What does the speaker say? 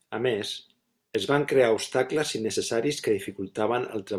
A més, es van crear obstacles innecessaris que dificultaven el